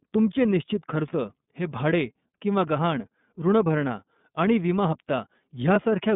तुमचे निश्चित खर्च हे भाडे किंवा गहाण, ऋण भरणा आणि विमा हप्ता ह्यासारख्या